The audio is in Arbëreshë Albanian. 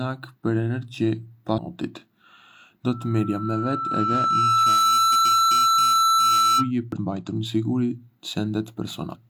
snack për energji pas notit. Do të merrja me vete edhe një çantë të papërshkueshme nga uji të mbajtur në siguri sendet personale.